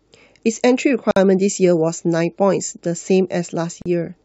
its entry requirement this year was nine points the same as last year